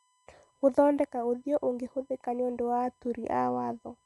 Gũthondeka ũthiũ ũngĩhũthĩka nĩũndũ wa aturi a watho